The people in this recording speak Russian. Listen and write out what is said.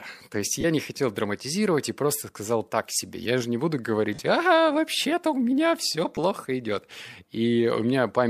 То есть я не хотел драматизировать и просто сказал так себе. Я же не буду говорить, ага, вообще-то у меня все плохо идет. И у меня память